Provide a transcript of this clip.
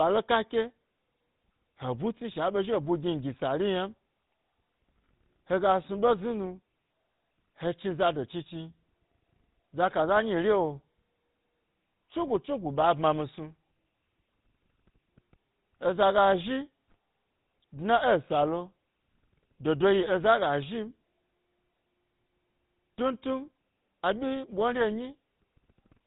ɓa le ka ke he butsi shnan nɗye he zhi he bu ngin gin sari ynan, hega snu ɓe zni nu he chni zado chni chni zakaza nyirizo tsugu tsugu ɓa bmami snu, eza ga zhi dna esalo dodo yi eza ga zhin tun tun, aɓyi ɓore nyi